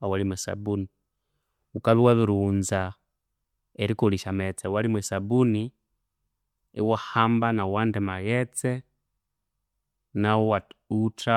awali mwa sabuni. Ghukabya wabirighunza erikolhesya amaghetse awali mwe sabuni, iwa hamba nawandi maghetse naghu iwithawo